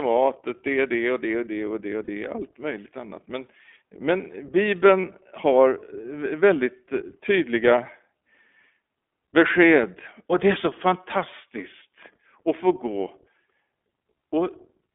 klimatet, det är det och det och det och det och det, allt möjligt annat. Men, men Bibeln har eh, väldigt tydliga besked och det är så fantastiskt och få gå och